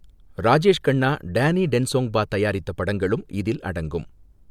ராஜேஷ் கன்னா, டேனி டென்சோங்பா தயாரித்த படங்களும் இதில் அடங்கும்.